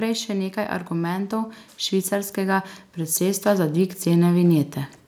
še nekaj argumentov švicarskega predsedstva za dvig cene vinjete.